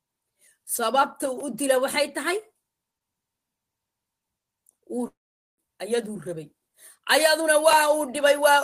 sababta u dila waxay tahay uu ayaduu rabay ayaduna waa uu dhibay